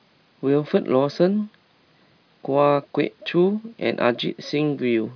Wilfed Lawson Kwa Geok Choo and Ajit Singh Gill